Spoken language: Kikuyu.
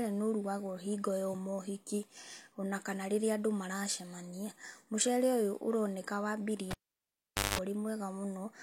nĩ ũrugagwo hingo ya mohiki, ona kana rĩrĩa andũ maracemania. Mũcere ũyũ ũroneka wa Biriyani ũrĩ mwega mũno,